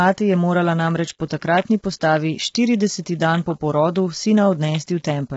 mati je morala namreč po takratni postavi štirideseti dan po porodu sina odnesti v tempelj.